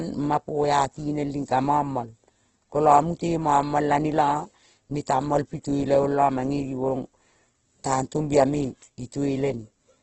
ma po a tinel ling ka mam mal kola mute mam-mol ane la ta-mol piteleong la mange givong tang tombia me itelene.